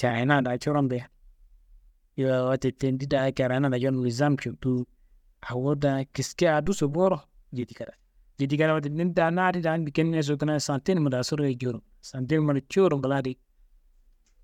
carayina daa curom be, yowo wote tendi daa carayina daa curom be, nizam cottuwu awo daa kiske aa duso boworo jedi kada, jedi kada wote ni daa nadin daan bikenimiaso kunaa santenumma daasoroye jewu, santenummaro jewuro ngla di,